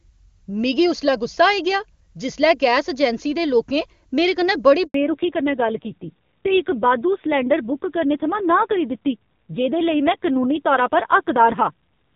मिगी उसलै गुस्सा आई गेआ जिसलै गैस अजैंसी दे लोकें मेरे कन्नै बड़ी बेरुखी कन्नै गल्ल कीती ते इक बाद्धू सलैंडर बुक करने थमां नांह् करी दित्ती जेह्‌दे लेई में कनूनी तौरा पर हक्कदार हा।